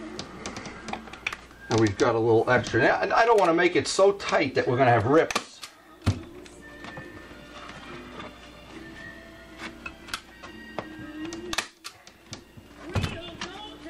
And we've got a little extra. Now, I don't want to make it so tight that we're going to have rips.